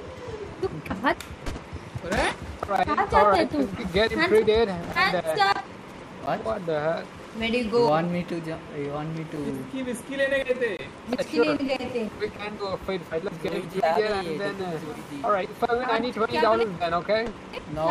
तू कहाँ कहाँ जाते तू? Get him treated. Uh, Hands up. What? What the heck? Where Medigo. You go? You want me to jump? You want me to? Whiskey, whiskey लेने गए थे. Whiskey लेने गए थे. We can go fight. Fight. Let's get it together and then. Uh, all right. If I win, I need twenty dollars then. Okay. No,